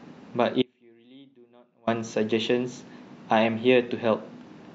but if want suggestions I am here to help